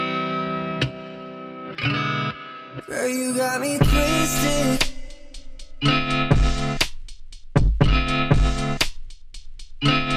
you got me twisted. Like